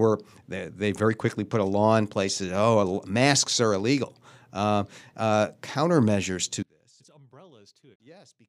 were, they, they very quickly put a law in place that, oh, masks are illegal. Uh, uh, countermeasures to this. It's umbrellas too. Yes,